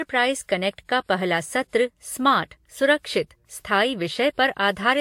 enterprise connect का पहला सत्र स्मार्ट, सुरक्षित, स्थायी विषय पर आधारित